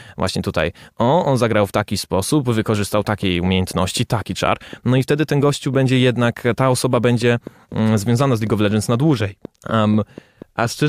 właśnie tutaj. O, on zagrał w taki sposób, wykorzystał takiej umiejętności, taki czar. No i wtedy ten gościu będzie jednak, ta osoba będzie mm, związana z League of Legends na dłużej. Um, a szczerze